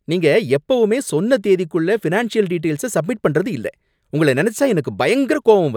நீங்க எப்பவுமே சொன்ன தேதிக்குள்ள ஃபினான்ஷியல் டீடெயில்ஸ சப்மிட் பண்றது இல்ல, உங்கள நினைச்சா எனக்கு பயங்கர கோவம்